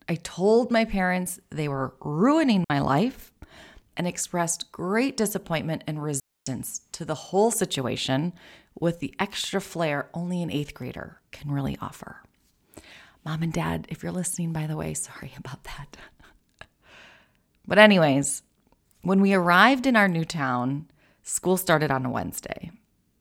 I told my parents they were ruining my life and expressed great disappointment and resistance to the whole situation with the extra flair only an eighth grader can really offer. Mom and dad, if you're listening, by the way, sorry about that. but, anyways, when we arrived in our new town, school started on a Wednesday.